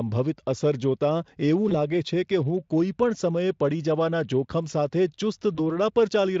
સંભવિત અસર જોતાં એવું લાગે છે કે હું કોઈ પણ સમયે પડી જવાના જોખમ સાથે ચુસ્ત દોરડા પર ચાલી